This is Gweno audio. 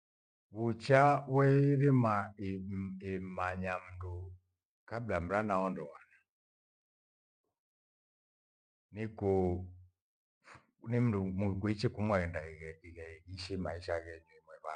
Vucha weirima i- i- i- imanya mndu kabla mra naondoana. Nikuu, ni mndu mu- kuichi kumwa enda igha- ighaishi maisha ghenyu inywe